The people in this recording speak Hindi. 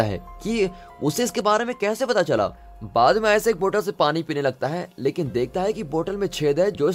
है कि उसे इसके बारे में कैसे पता चला बाद में एक बोतल से पानी पीने लगता है लेकिन देखता है कि बोतल में छेद है जो